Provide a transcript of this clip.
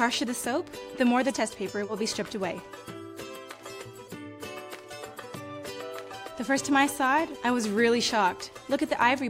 harsher the soap, the more the test paper will be stripped away. The first time I saw it, I was really shocked. Look at the ivory